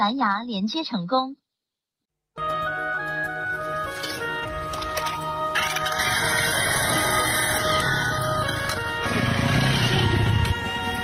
蓝牙连接成功。